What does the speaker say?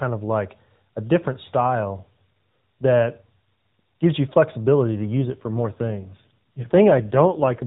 kind of like a different style that gives you flexibility to use it for more things. The thing I don't like